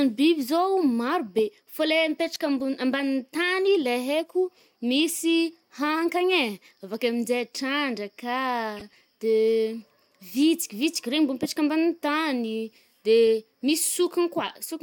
biby zao maro be. Fô le mipetraka ambo-ambanin’ny tany le haiko misy hankagne, avake amijay trandrakà, de vitsiky-vitsiky regny mbô mipetraka ambanin’ny tany, de misy sokigny kôa. Sokigny